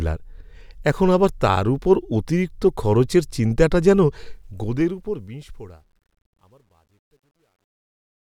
এখন আবার তার ওপর অতিরিক্ত খরচের চিন্তাটা যেন গোদের ওপর বিষফোঁড়া। আমার বাজেটটা যদি আরেকটু টেনে